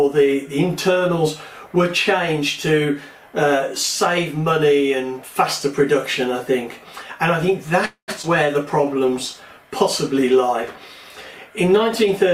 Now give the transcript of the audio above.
the, the internals were changed to uh, save money and faster production, I think. And I think that's where the problems possibly lie. In 1938